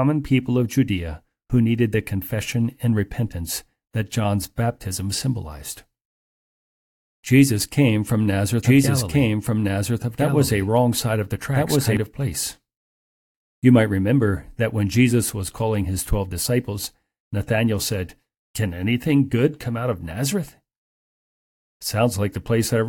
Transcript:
people of Judea who needed the confession and repentance that John's baptism symbolized. Jesus came from Nazareth of Galilee. That was a wrong side of the tracks kind of place. You might remember that when Jesus was calling his twelve disciples, Nathanael said, Can anything good come out of Nazareth? Sounds like the place had a